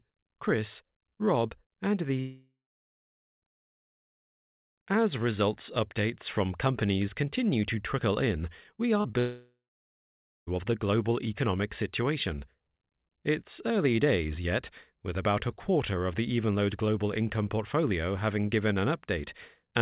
Chris, Rob, and the As results updates from companies continue to trickle in, we are building of the global economic situation. It's early days yet, with about a quarter of the Evenlode Global Income portfolio having given an update,